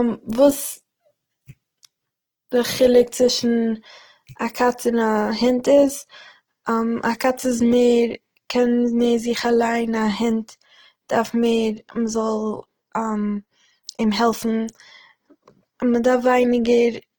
וואס די חילוק צווישן א קאץ און א הונט איז א קאץ איז מער, קען מער זיך אליין, א הונט דארף מער מ'זאל אים העלפן מ'דארף ווייניגער